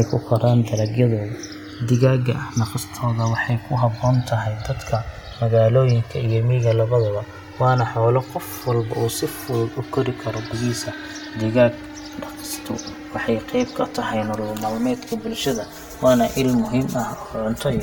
ku koraan dalagyadooda. Digaagga dhaqistooda waxay ku habboon tahay dadka magaalooyinka iyo miyiga labadaba, waana xoolo qof walba uu si fudud u kori karo gurigiisa. Digaag dhaqistu waxay qayb ka tahay nolol maalmeedka bulshada, waana il muhiim ah oo cunto iyo